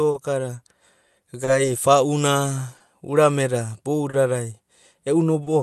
doka da, ai vau na uname da bouda dai, e’u nobo’o da